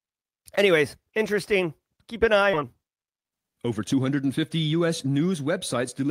anyways, interesting. Keep an eye one. Over 250 U.S. news websites